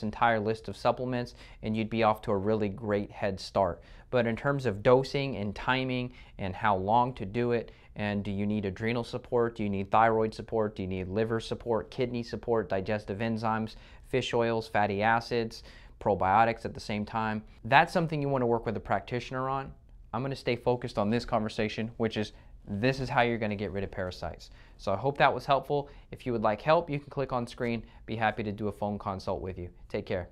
entire list of supplements and you'd be off to a really great head start. But in terms of dosing and timing and how long to do it, and do you need adrenal support? Do you need thyroid support? Do you need liver support, kidney support, digestive enzymes, fish oils, fatty acids, probiotics at the same time? That's something you want to work with a practitioner on. I'm going to stay focused on this conversation, which is this is how you're going to get rid of parasites. So I hope that was helpful. If you would like help, you can click on screen. Be happy to do a phone consult with you. Take care.